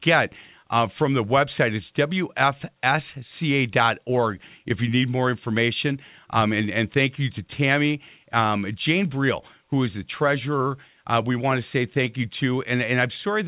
get uh, from the website. It's wfsca.org if you need more information. Um, and, and thank you to Tammy, um, Jane Briel who is the treasurer. Uh, we want to say thank you to, and, and I'm sorry